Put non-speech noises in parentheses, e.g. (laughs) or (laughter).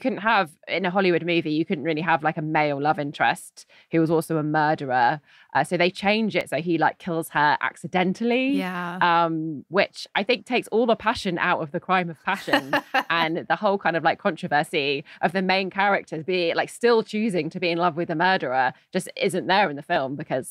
couldn't have in a Hollywood movie you couldn't really have like a male love interest who was also a murderer. Uh, so they change it so he like kills her accidentally. Yeah. Um, which I think takes all the passion out of the crime of passion (laughs) and the whole kind of like controversy of the main characters be like still choosing to be in love with a murderer just isn't there in the film because